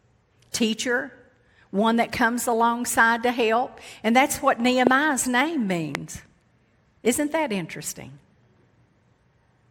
teacher one that comes alongside to help. And that's what Nehemiah's name means. Isn't that interesting?